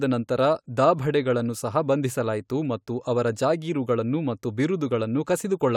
ನಂತರ, ದಾಭಡೆಗಳನ್ನು ಸಹ ಬಂಧಿಸಲಾಯಿತು ಮತ್ತು ಅವರ ಜಾಗೀರುಗಳು ಮತ್ತು ಬಿರುದುಗಳನ್ನು ಕಸಿದುಕೊಳ್ಳಲಾಯಿತು.